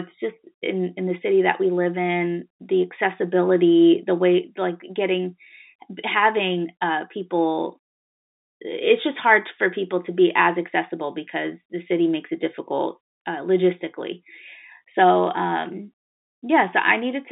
it's just in in the city that we live in the accessibility the way like getting having uh people it's just hard for people to be as accessible because the city makes it difficult uh, logistically so um yeah so i needed to